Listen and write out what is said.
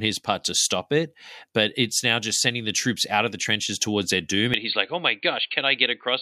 his part to stop it but it's now just sending the troops out of the trenches towards their doom and he's like oh my gosh can i get across